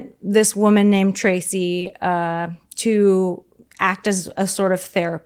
this woman named Tracy uh, to act as a sort of therapist